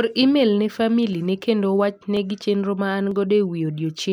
imel ne famili ne kendo wach ne gi chenro ma an godo ewi odiochieng'a